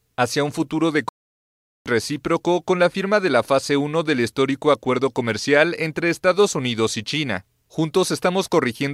hacia un futuro de recíproco con la firma de la fase 1 del histórico acuerdo comercial entre Estados Unidos y China. Juntos estamos corrigiendo